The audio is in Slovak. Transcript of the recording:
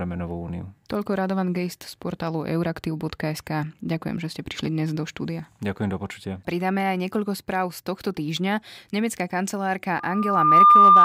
menovú úniu. Toľko Radovan Geist z portálu euraktiv.sk. Ďakujem, že ste prišli dnes do štúdia. Ďakujem do počutia. Pridáme aj niekoľko správ z tohto týždňa. Nemecká kancelárka Angela Merkelová